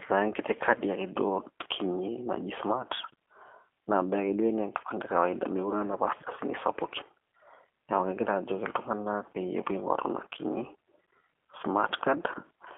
etaa enkiti kadi ake duo kinyi naji smart naba ake duo enaa enkipande e kawaida meekure aa napa ardasini sapukin niaku kegira ajoki iltung'anak peepuo aing'oru ina kinyi smart card